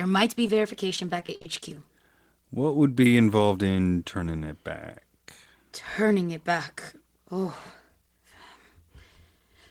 might be verification back at HQ. What would be involved in turning it back? Turning it back? Oh.